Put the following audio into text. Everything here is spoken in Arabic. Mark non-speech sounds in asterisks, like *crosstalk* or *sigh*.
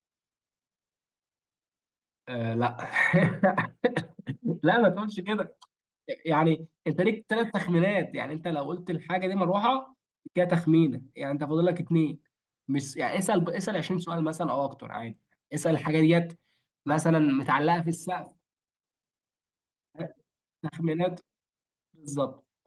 آه لا *laughs* لا ما تقولش كده يعني انت ليك ثلاث تخمينات يعني انت لو قلت الحاجه دي مروحه كده تخمينه يعني انت فاضل لك اتنين مش يعني اسال اسال 20 سؤال مثلا او اكتر عادي اسال الحاجه ديت مثلا متعلقه في السقف تخمينات بالظبط